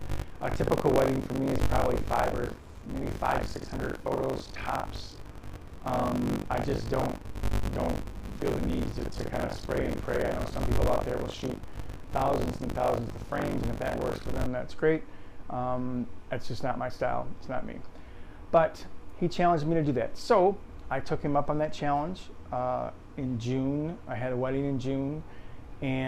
A typical wedding for me is probably five or maybe five, six hundred photos tops. Um, I just don't don't feel the need to, to kind of spray and pray. I know some people out there will shoot thousands and thousands of frames, and if that works for them, that's great. Um, that's just not my style. It's not me. But he challenged me to do that. So I took him up on that challenge uh, in June. I had a wedding in June,